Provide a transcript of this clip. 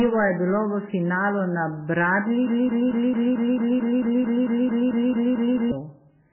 je bilo v finalu na bradlji,